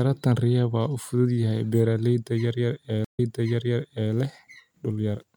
Taranka riyaha waa u fududahay beeralayda yaryar ee leh dhul yar.